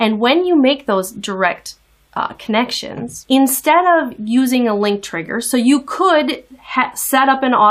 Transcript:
And when you make those direct uh, connections instead of using a link trigger. So you could set up an